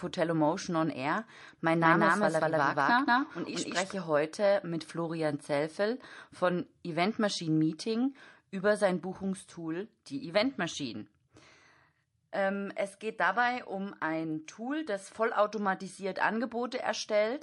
Hotel Motion on Air. Mein Name ist Valerie Wagner und ich spreche heute mit Florian Zelfel von Event Machine Meeting über sein Buchungstool, die Event Machine. Ähm, es geht dabei um ein Tool, das vollautomatisiert Angebote erstellt